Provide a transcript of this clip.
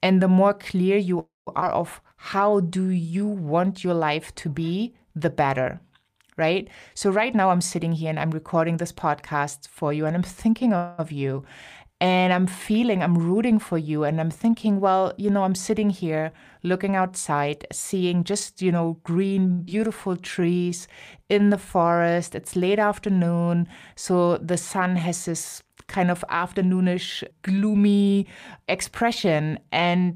and the more clear you are of how do you want your life to be, the better. Right? So right now I'm sitting here and I'm recording this podcast for you and I'm thinking of you and I'm feeling, I'm rooting for you. And I'm thinking, well, you know, I'm sitting here looking outside, seeing just, you know, green, beautiful trees in the forest. It's late afternoon. So the sun has this kind of afternoonish, gloomy expression. And